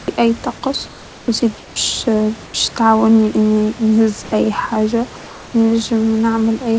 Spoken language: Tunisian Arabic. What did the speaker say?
الطقس أعتقد إنها يعني من قدرة الله عز وجل ،وما فينا إن